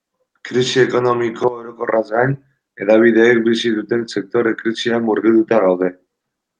Krisi ekonomiko orokorraz gain, hedabideek bizi duten sektore-krisian murgilduta gaude.